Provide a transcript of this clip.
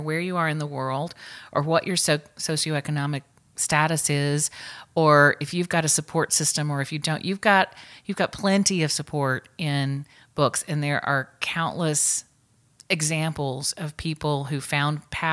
where you are in the world or what your so- socioeconomic status is or if you've got a support system or if you don't you've got you've got plenty of support in books and there are countless examples of people who found